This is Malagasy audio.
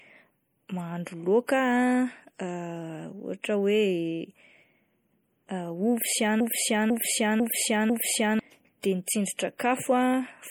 mahandro laoka ah ohatra hoe ovy sy anana de ny tsindrin-tsakafo ah